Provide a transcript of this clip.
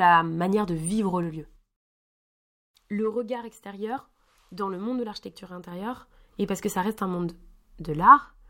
la manière de vivre le lieu. Le regard extérieur, dans le monde de l'architecture intérieure, et parce que ça reste un monde de l'art,